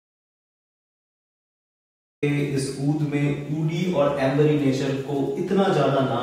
इस ऊद में ऊडी और नेचर को इतना ज्यादा ना